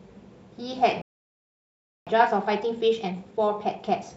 he had jars of fighting fish and four pet cats